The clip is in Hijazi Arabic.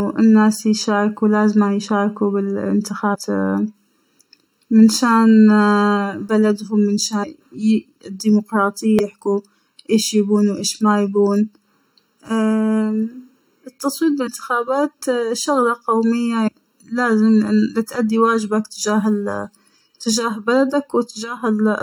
الناس يشاركوا لازمن يشاركوا باإنتخابات ، اا- منشان بلدهم منشان اا- الديمقراطية بيحكوا ايش يبون وايش ما يبون ، التصويت بالإنتخابات شغلة قومية لازم لتادى واجبك تجاه ال تجاه بلدك وتجاة